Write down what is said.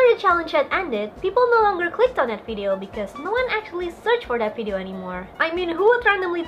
the challenge had ended, people no longer clicked on that video because no one actually searched for that video anymore. I mean, who would randomly